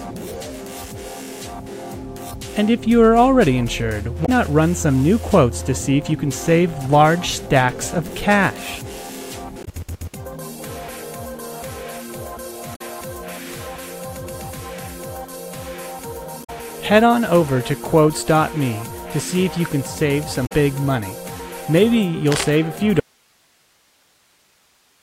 And if you are already insured, not run some new quotes to see if you can save large stacks of cash? Head on over to quotez.me to see if you can save some big money. Maybe you'll save a few